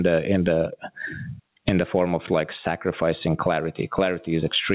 the in the in the form of like sacrificing clarity. Clarity is extremely